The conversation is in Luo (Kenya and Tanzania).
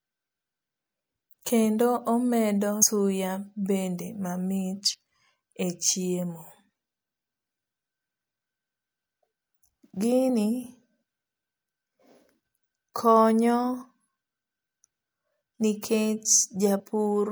Kendo omedo suya bende mamit e chiemo. Gini konyo nikech japur